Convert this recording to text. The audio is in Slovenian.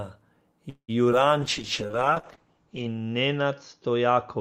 Jurančič Rak in Nenad Stojaković.